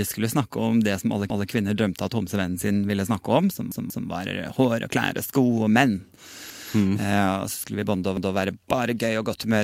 skulle snakke om det som alle kvinner drømte at homsevennen sin ville snakke om. Som var hår og klær og sko og menn. Mm. Eh, og så skulle vi bonde og være bare gøy og godt humør